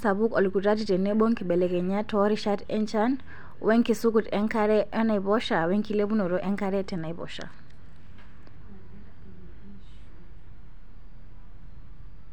sapuk olkutati tenebo nkibelekenyat toorishat enchan wenkisukut enkare oonaiposha wenkilepunoto enkare tenaiposha.